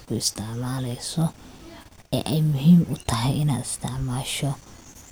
ku isticmaaleyso ee ay muhim utahay inad isticmaasho